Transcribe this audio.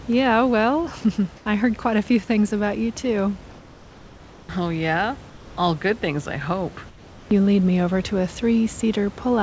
Yeah, well, I heard quite a few things about you, too. Oh, yeah? All good things, I hope. You lead me over to a three seater pull